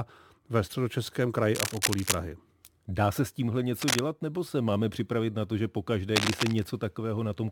ve středočeském kraji a v okolí Prahy. Dá se s tímhle něco dělat, nebo se máme připravit na to, že pokaždé, kdy se něco takového na tom